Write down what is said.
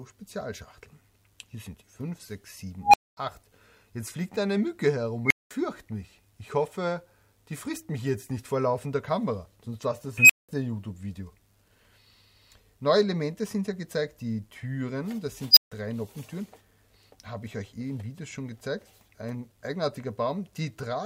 Lego-Spezialschachteln. Hier sind die 5, 6, 7 8. Jetzt fliegt eine Mücke herum, fürchte mich. Ich hoffe, die frisst mich jetzt nicht vor laufender Kamera, sonst war es das letzte YouTube-Video. Neue Elemente sind ja gezeigt, die Türen, das sind drei Noppentüren. Habe ich euch eh im Video schon gezeigt. Ein eigenartiger Baum, die